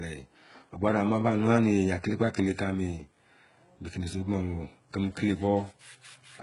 selee o gba dé, "ama me a nuani yo. ye a kile kpo a kile ka me. kimi, kile kpọ